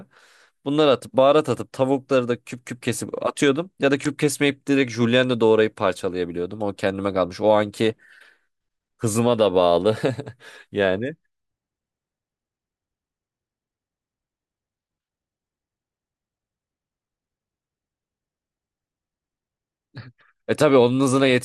Bunları atıp baharat atıp tavukları da küp küp kesip atıyordum. Ya da küp kesmeyip direkt julienne doğrayıp parçalayabiliyordum. O kendime kalmış. O anki hızıma da bağlı yani. E tabii onun hızına